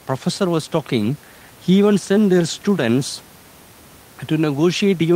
professor was talking. He even sent their students to negotiate even